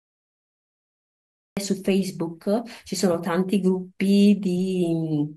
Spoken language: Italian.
su Facebook ci sono tanti gruppi di mh,